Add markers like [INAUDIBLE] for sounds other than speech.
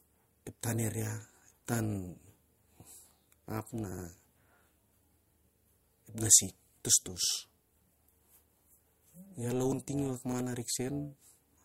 [HESITATION] ep tan ap na ngasik tostos. Ia lau ting lakman arik sen. [HESITATION]